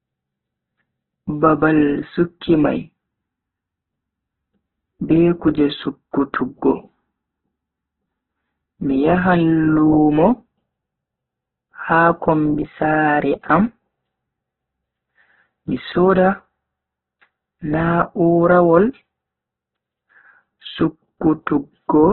babal sukki mai be kuje sukkutuggo. Mi yahan lumo ha kombi sare am, mi soda na'urawol sukkutuggo